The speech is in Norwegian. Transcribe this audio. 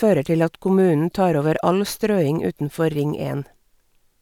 fører til at kommunen tar over all strøing utenfor Ring 1.